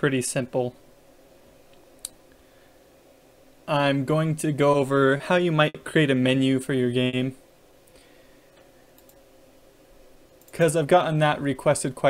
pretty simple. I'm going to go over how you might create a menu for your game. Because I've gotten that requested quite